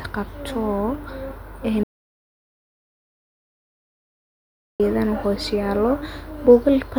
qabto okiyalaha xos yelan bugal